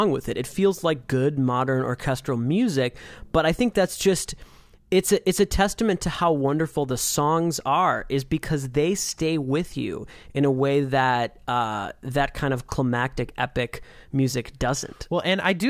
with it it feels like good modern orchestral music but i think that's just it's a it's a testament to how wonderful the songs are is because they stay with you in a way that uh, that kind of climactic epic music doesn't. Well, and I do